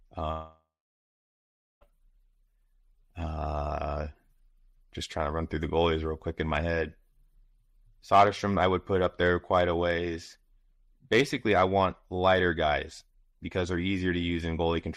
um, Uh, just trying to run through the goalies real quick in my head. Soderstrom, I would put up there quite a ways. Basically, I want lighter guys because they're easier to use in goalie control.